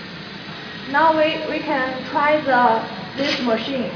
Now we, we can try the this machine.